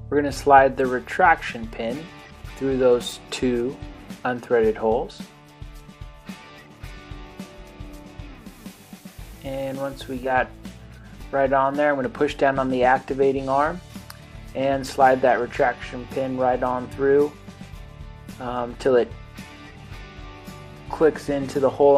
we're going to slide the retraction pin through those two unthreaded holes. And once we get that right on there, I'm going to push down on the activating arm and slide that retraction pin right on through until um, it clicks into the hole